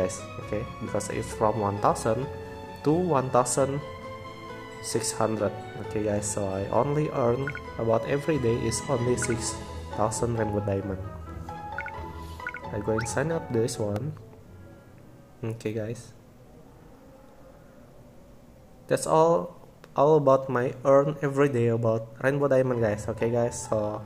guys okay because it's from 1000 to 1600 okay guys so I only earn about every day is only 6000 rainbow diamond I go and sign up this one okay guys that's all all about my earn every day about rainbow diamond guys okay guys so